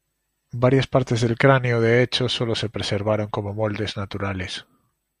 Varias partes del cráneo de hecho solo se preservaron como moldes naturales.